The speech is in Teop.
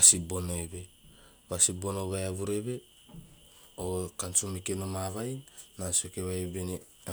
vasibono eve. Vasibono vae vuru eve o kaan sumeke noma vai, na sue kivai bene